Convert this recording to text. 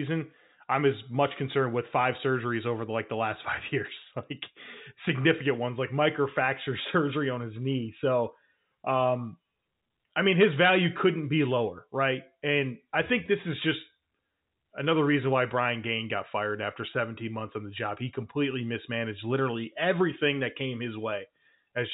season, I'm as much concerned with five surgeries over the, like the last five years, like significant ones, like microfracture surgery on his knee. So, um, I mean, his value couldn't be lower, right? And I think this is just another reason why Brian Gaine got fired after 17 months on the job. He completely mismanaged literally everything that came his way as